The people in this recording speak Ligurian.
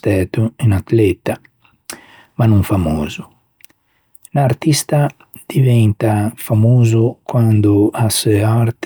stæto un atleta ma no famoso. L'artista o diventa famoso quande a seu arte